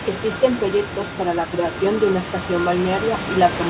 Existen proyectos para la creación de una estación balnearia y la